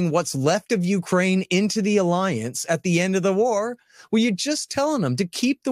what's left of Ukraine into the alliance at the end of the war, well, you're just telling them to keep the